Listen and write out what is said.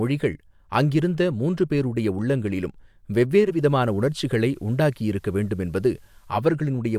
மொழிகள் அங்கிருந்த மூன்று பேருடைய உள்ளங்களிலும் வெவ்வேறு விதமான உணர்ச்சிகளை உண்டாக்கியிருக்கவேண்டுமென்பது அவர்களுடைய